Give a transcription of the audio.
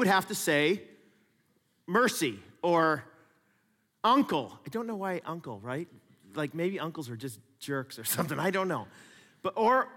would have to say, mercy or uncle. I don't know why uncle, right? Like maybe uncles are just jerks or something. I don't know. But, or,